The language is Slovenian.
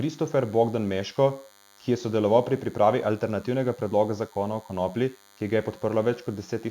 Kristofer Bogdan Meško, ki je sodeloval pri pripravi alternativnega predloga zakona o konoplji, ki ga je podprlo več kot deset